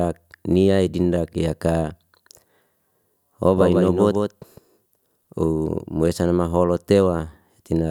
niya dindak yaka hoba inobut, hu moye esa nama holo tewa dindak